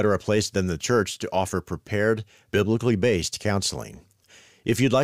better a place than the church to offer prepared, biblically based counseling? If you'd like